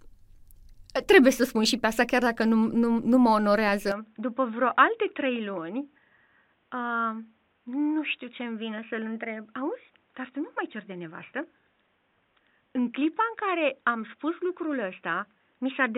trebuie să spun și pe asta, chiar dacă nu, nu, nu mă onorează. După vreo alte trei luni, uh, nu știu ce mi vine să-l întreb, auzi, dar tu nu mai cer de nevastă? În clipa în care am spus lucrul ăsta, mi s-a